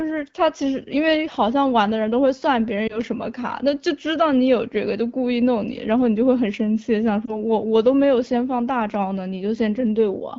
是他其实因为好像玩的人都会算别人什么卡，那就知道你有这个，就故意弄你，然后你就会很生气，想说我我都没有先放大招呢，你就先针对我。